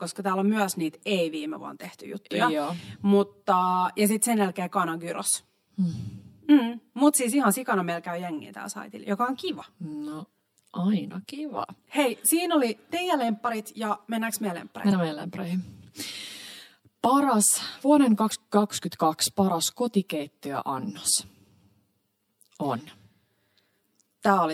koska täällä on myös niitä ei viime vuonna tehty juttuja. Joo. Mutta, ja sitten sen jälkeen kanagyros. Mm. Mm. Mutta siis ihan sikana meillä käy jengiä täällä saitilla, joka on kiva. No aina kiva. Hei, siinä oli teidän lempparit ja mennäänkö meidän lemppareihin? Mennään meidän lemppareihin. Paras, vuoden 2022 paras kotikeittiöannos on? Tämä oli